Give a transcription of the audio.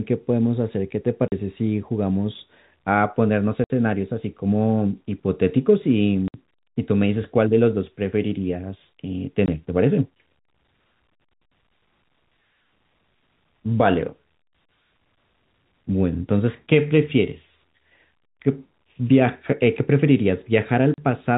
en qué podemos hacer. ¿Qué te parece si jugamos a ponernos escenarios así como hipotéticos y, y tú me dices cuál de los dos preferirías eh, tener? ¿Te parece? Vale, bueno, entonces, ¿qué prefieres? ¿Qué viaja- eh, qué preferirías? ¿Viajar al pasado